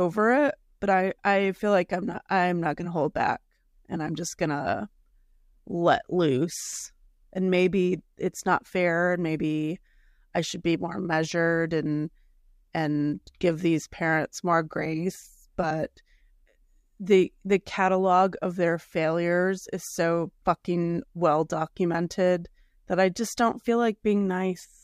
over it, but I I feel like I'm not I'm not going to hold back and I'm just going to let loose. And maybe it's not fair and maybe I should be more measured and and give these parents more grace, but the the catalog of their failures is so fucking well documented that I just don't feel like being nice